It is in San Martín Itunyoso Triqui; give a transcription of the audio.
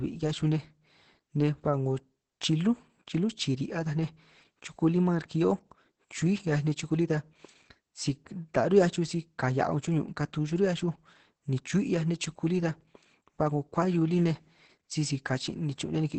ki'hiaj xuj nej, nej ba 'ngo chilú chilú chiri' ataj nej chuku lí man riki hio'ó chu'bi 'hiaj nej chuku lí ta, si taj run' 'hiaj xuj si kahia' 'ngo xuj ñun' katu xuj ru'hiaj xuj ni chu'bi 'hiaj nej chuku lí ta, ba 'ngo kuahiu lí nej sisi kachin' nichun' riñan nikin'